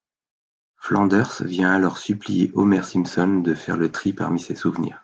Flanders vient alors supplier Homer Simpson de faire le tri parmi ses souvenirs.